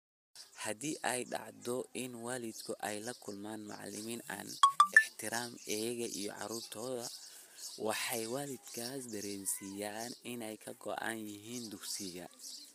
Haddii ay dhacdo in waalidku ay la kulmaan macalimiin aan ixtiraamin iyaga iyo caruurtooda, waxay waalidkaas dareensiiyaan inay ka go'an yihiin dugsiga.